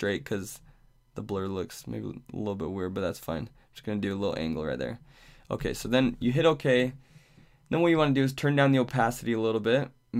straight because the blur looks maybe a little bit weird, but that's fine. I'm just gonna do a little angle right there. Okay, so then you hit okay. Then what you wanna do is turn down the opacity a little bit,